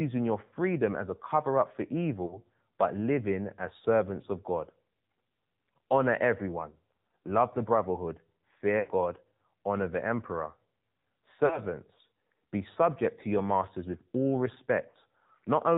using your freedom as a cover up for evil, but living as servants of God. Honor everyone, love the brotherhood, fear God honor the emperor. Servants, be subject to your masters with all respect, not only